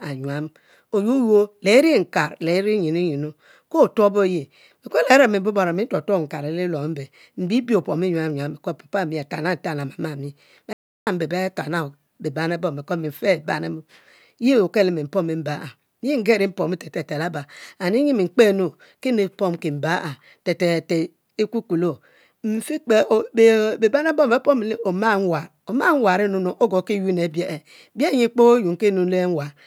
yuam oyuo yuor lw rinkur le ri nyinuvyinu, lene mi mbubora mbi bi nkar otuobo le liluom embe mbibi opomo nyuam nyuam beco papaami le mama ami betankatang al mbe betanga biban ebom, beo mi mfe e bibam ebom yi okelo mi mpomo mbe a’ ye ngeri mpomo te te te laba and nyi mi mkpenu kinu pomki mbe a te te te e kukulo mfi kpe ome bibane ebom bepomo oma mwan oma mwan enu ogoki yuen abie e, bie nyi kpo e'yenki nu le mwan